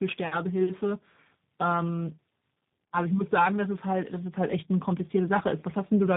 Sterbehilfe. Ähm, aber ich muss sagen, dass es halt, dass es halt echt eine komplizierte Sache ist. Was hast denn du da